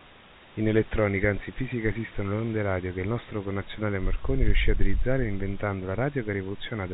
In elettronica, anzi in fisica, esistono le onde radio che il nostro connazionale Marconi riuscì ad utilizzare inventando la radio che ha rivoluzionato